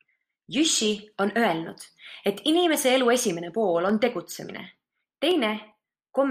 Jüssi on öelnud, et inimese elu esimene pool on tegutsemine, teine